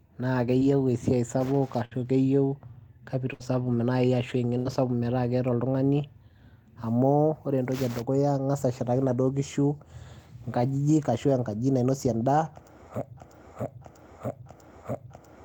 naake eyeu esiai sapuk ashu keyeu capital sapuk nai ashu eng'eno sapuk metaa keeta oltung'ani amu ore entoki e dukuya, ang'asa ashetaki inaduo kishu inkajijik ashu enkaji nainosie endaa,